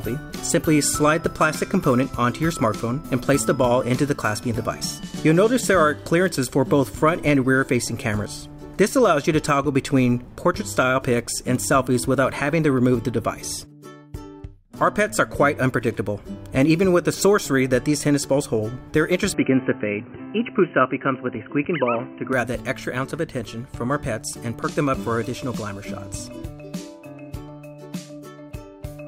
simply slide the plastic component onto your smartphone and place the ball into the clasping device. You'll notice there are clearances for both front and rear facing cameras. This allows you to toggle between portrait style pics and selfies without having to remove the device. Our pets are quite unpredictable, and even with the sorcery that these tennis balls hold, their interest begins to fade. Each Pooch Selfie comes with a squeaking ball to grab that extra ounce of attention from our pets and perk them up for additional glamour shots.